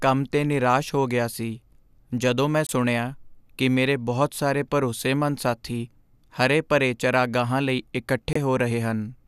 ਕੰਮ 'ਤੇ ਨਿਰਾਸ਼ ਹੋ ਗਿਆ ਸੀ ਜਦੋਂ ਮੈਂ ਸੁਣਿਆ ਕਿ ਮੇਰੇ ਬਹੁਤ ਸਾਰੇ ਭਰੋਸੇਮੰਦ ਸਾਥੀ ਹਰੇ ਭਰੇ ਚਰਾਗਾਹਾਂ ਲਈ ਇਕੱਠੇ ਹੋ ਰਹੇ ਹਨ।